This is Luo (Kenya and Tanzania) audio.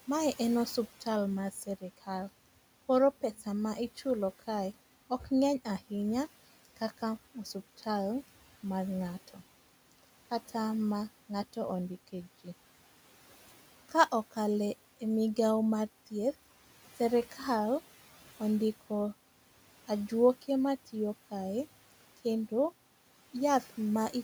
Mae en osuptal mar sirikal koro pesa ma ichulo kae ok ng'eny ahinya kaka osuptal mar ng'ato kata ma ng'ato ondike ji. Ka okalo e migawo mar thieth, sirikal ondiko ajuoke matiyo kae kendo yath ma